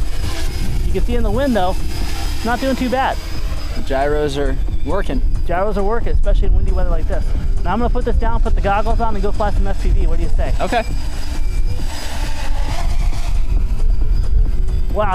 You can see in the window, not doing too bad. The gyros are working. Gyros are working, especially in windy weather like this. Now I'm gonna put this down, put the goggles on, and go fly some FPV. What do you say? Okay. Wow,